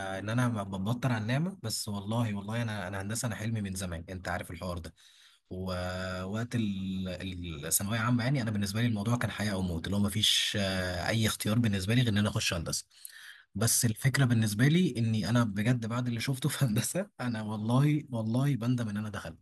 ان انا ب- ببطر على النعمه بس والله والله انا انا هندسه انا حلمي من زمان انت عارف الحوار ده ووقت ال- ال- الثانويه عامه يعني انا بالنسبه لي الموضوع كان حياه او موت اللي هو ما فيش اي اختيار بالنسبه لي غير ان انا اخش هندسه بس الفكره بالنسبه لي اني انا بجد بعد اللي شفته في هندسه انا والله والله بندم ان انا دخلت